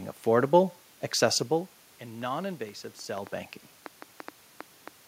affordable, accessible, and non invasive cell banking.